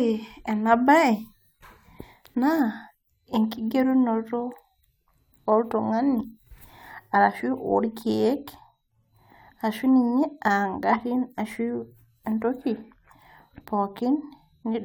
enabae, naa enkigerunoto oltung'ani, arashu orkeek, ashu ninye agarrin ashu entoki pookin,